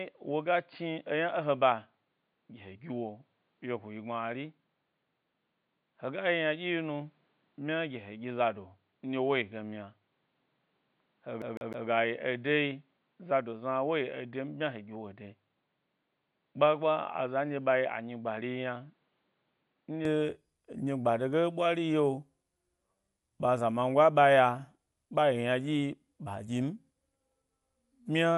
woga chni eyna ẻ he ba gi he giwo wyeguyi gbmari hega ga yi yna dyi nu bmya gi he gi zado ndye wo yigem yna hega yi ede yi, zado zna woyi edem bmya he giwo ede, gba gba aza ɗye yi anyi gbari yna nɗye nyi gba de ge ɓwari yi’o ɓa aza mango a ɓa ya ɓayi yna ɗyi yi ɓa dyim,